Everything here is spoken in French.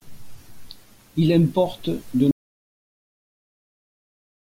Il importe de ne